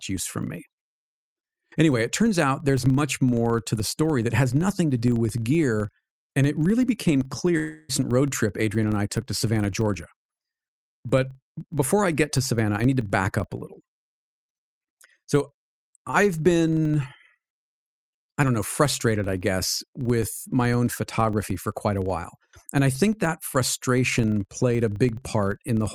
use from me. Anyway, it turns out there's much more to the story that has nothing to do with gear, and it really became clear recent road trip Adrian and I took to Savannah, Georgia. But before I get to Savannah, I need to back up a little. So I've been, I don't know, frustrated, I guess, with my own photography for quite a while. And I think that frustration played a big part in the